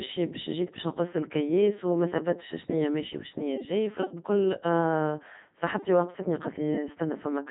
نمشي باش نجيب باش نقص الكياس متبثش شنية ماشي و شنية جاي فلكل صاحبتي وقفتني استنا فما